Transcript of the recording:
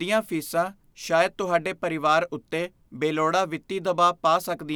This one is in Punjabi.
ਵਧੀਆਂ ਫੀਸਾਂ ਸ਼ਾਇਦ ਤੁਹਾਡੇ ਪਰਿਵਾਰ ਉੱਤੇ ਬੇਲੋੜਾ ਵਿੱਤੀ ਦਬਾਅ ਪਾ ਸਕਦੀਆਂ